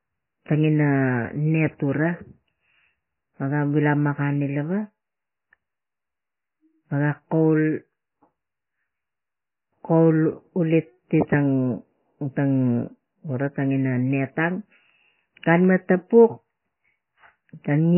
tang ina nat ura maga vil makani lava, maga kaul, kaul, uliti tang tang ura tang net gan maga tapuk tang